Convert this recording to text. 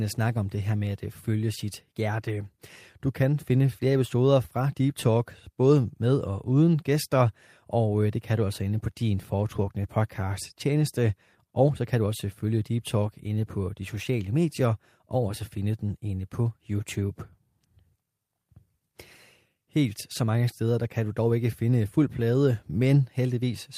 øh, snak om det her med at følge sit hjerte. Du kan finde flere episoder fra Deep Talk, både med og uden gæster, og det kan du altså inde på din foretrukne podcast tjeneste, og så kan du også følge Deep Talk inde på de sociale medier, og også finde den inde på YouTube. Helt så mange steder, der kan du dog ikke finde fuld plade, men heldigvis så